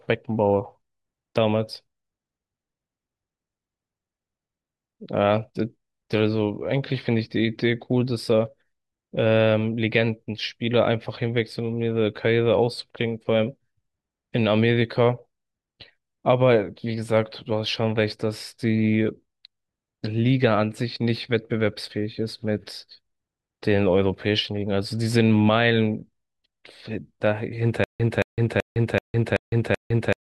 Beckenbauer. Damals. Ja, d- d- also eigentlich finde ich die Idee cool, dass er ähm, Legendenspieler einfach hinwechseln um ihre Karriere auszubringen, vor allem in Amerika. Aber wie gesagt, du hast schon recht, dass die Liga an sich nicht wettbewerbsfähig ist mit den europäischen Ligen. Also die sind Meilen da hinterher.